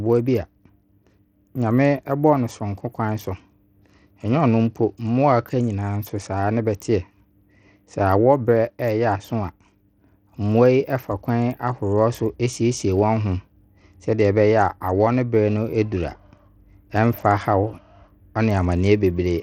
aboa bi a, Nyame bɔɔ no sononko kwan so. Ɛnyɛ ɔno mpo, mmoa a bɛaka nyinaa saa ne beteɛ. Sɛ awɔ berɛ ɛyɛ aso a, mmoa fa kwan ahoroɔ so siesie wɔn ho. Sɛ dɛe ɛbɛyɛ a awɔ berɛ no duru a ɛmfa haw ɔne amanneɛ bebree